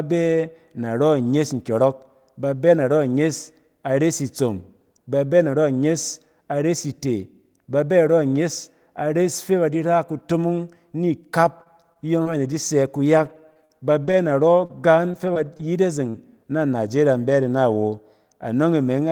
ba narɔ inyes nkyɔrɔk, ba ba narɔ inyes ares itsom, babe narɔ inyes are site, baba narɔ inyes ares fɛ ba di ras kutomong ikap, iyɔng fɛ ba di ki sɛ kuyak, ba bɛ narɔ gan fi iyi azeng na nijeriya in bɛ yit ina awo, anɔng e yɔng a